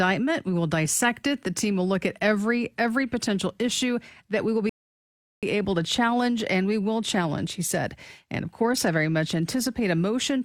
indictment, we will dissect it, the team will look at every every potential issue that we will be able to challenge and we will challenge, he said. And of course, I very much anticipate a motion